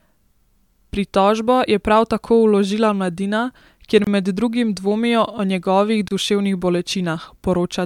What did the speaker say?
Pritožbo je prav tako vložila Mladina, kjer med drugim dvomijo o njegovih duševnih bolečinah, poroča